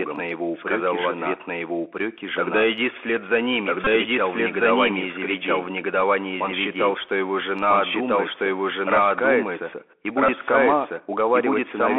Богом», — сказал в ответ на его упреки жена. «Тогда иди вслед за ними», — вскричал в негодовании Зеведей. Он считал, что его жена одумается, раскается и будет сама уговаривать сыновей